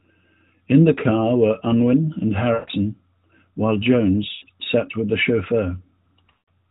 In the car were Unwin and Harrison, while Jones sat with the chauffeur.